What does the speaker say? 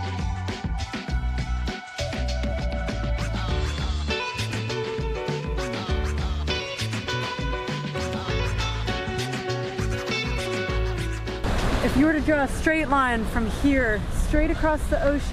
you were to draw a straight line from here, straight across the ocean,